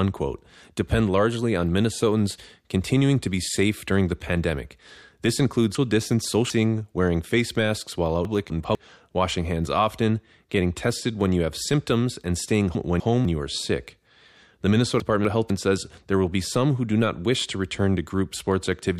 unquote, depend largely on Minnesotans continuing to be safe during the pandemic. This includes social distancing, wearing face masks while out in public, washing hands often, getting tested when you have symptoms, and staying home when you are sick. The Minnesota Health Department says there will be some who do not wish to return to group sports activities